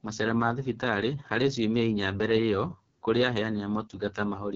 Macera ma thibitarĩ-inĩ harĩ ciunia inya mbele ĩyo kũrĩ aheani a motungata ma